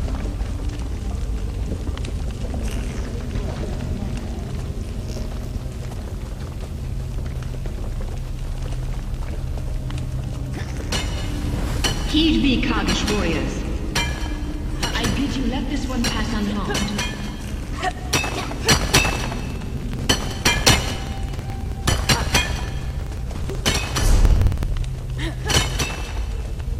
Heed me, Kargish warriors. I bid you let this one pass unharmed.